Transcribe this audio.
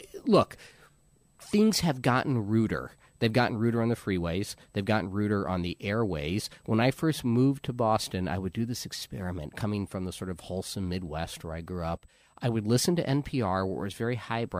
look, things have gotten ruder. They've gotten ruder on the freeways. They've gotten ruder on the airways. When I first moved to Boston, I would do this experiment coming from the sort of wholesome Midwest where I grew up. I would listen to NPR, where it was very highbrow,